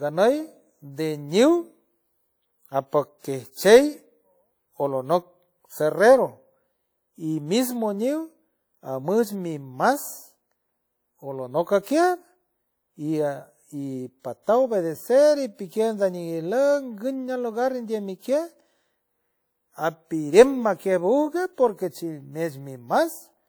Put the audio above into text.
gnay deñew apoquetshein olonoc serrero y mismo niw amochmimás alomoc aquiet y a y pataw obedecer y piquiet nañilaw guiña logar ndimiquiet apiriem maquiauget por que chiesmimás